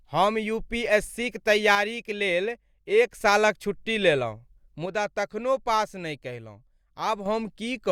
हम U. P. S. C. क तैयारी क लेल एक सालक छुट्टी लेलहुँ मुदा तखनो पास नहि कयलहुँ। आब हम की